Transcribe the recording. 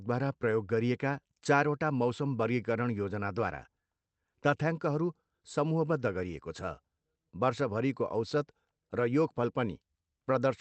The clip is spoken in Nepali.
प्रयोग गरिएका चारवटा मौसम वर्गीकरण योजनाद्वारा तथ्याङ्कहरू समूहबद्ध गरिएको छ, वर्षभरीको औसत र योगफल पनि प्रदर्शित